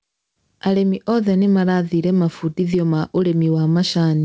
arĩmi othe nĩmarathire mambũndithio ma ũrĩmi wa macani